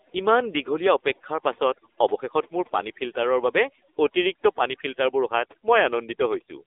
ইমান দীঘলীয়া অপেক্ষাৰ পাছত অৱশেষত মোৰ পানী ফিল্টাৰৰ বাবে অতিৰিক্ত পানীৰ ফিল্টাৰবোৰ অহাত মই আনন্দিত হৈছো।